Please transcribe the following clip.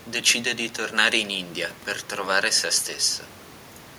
decide di tornare in India per trovare sé stesso.